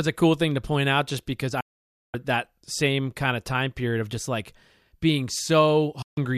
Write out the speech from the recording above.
was a cool thing to point out, just because I that same kind of time period of just like being so hungry